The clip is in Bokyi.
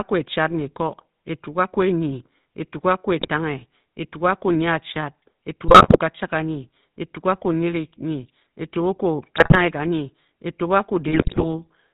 echad nyiko, etukakwu enyi, etukakwu etanghe, etukakwu nyia Chad etukakwu kachadganyi, etukakwu nyirinyi etukakwu katanganyi, etukakwu kehkpo